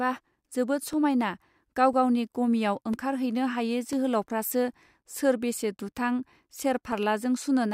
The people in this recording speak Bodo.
बाह जोबोद समायना गाव गावनि गमियाव ओंखार हैनो हायै जोहोलावफ्रासो सोर बेसे दुथां सेर फार्ल्लाजों सुनो